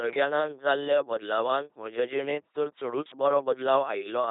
तंत्रग्यानान जाल्ल्या बदलावान म्हज्या जिणेंत तर चडूच बरो बदलाव आयिल्लो